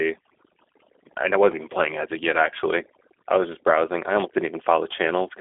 a and I wasn't even playing Isaac yet actually. I was just browsing. I almost didn't even follow channels